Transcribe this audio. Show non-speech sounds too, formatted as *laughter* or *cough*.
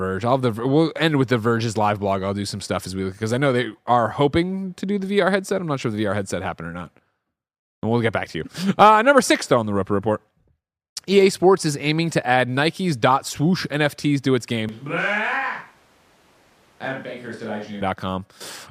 Verge. I'll the we'll end with the Verge's live blog. I'll do some stuff as we because I know they are hoping to do the VR headset. I'm not sure if the VR headset happened or not. And we'll get back to you. *laughs* Uh, number six, though, on the Roper Report. EA Sports is aiming to add Nike's dot swoosh NFTs to its games. Blah! Adam Bankhurst at IGN.com.